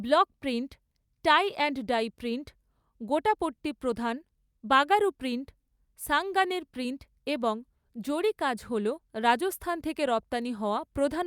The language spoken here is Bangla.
block print, tie and dye print, gotapatti প্রধান, বাগারু প্রিন্ট, সাঙ্গানের প্রিন্ট এবং জরি কাজ হল রাজস্থান থেকে রপ্তানি হওয়া প্রধান